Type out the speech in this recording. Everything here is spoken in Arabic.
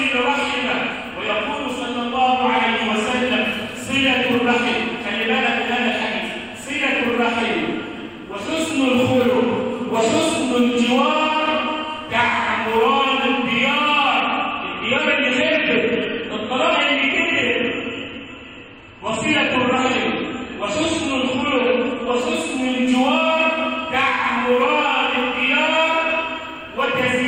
رحمه ويقول صلى الله عليه وسلم صلة الرحم خلي بالك من هذا الحديث صلة الرحم وحسن الخلق وحسن الجوار كعمران الديار الديار اللي خربت الطلاق اللي كتب وصلة الرحم si